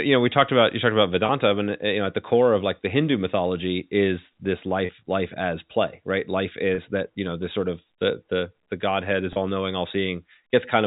you know, we talked about you talked about Vedanta, and uh, you know, at the core of like the Hindu mythology is this life, life as play, right? Life is that you know this sort of the the the Godhead is all knowing, all seeing, gets kind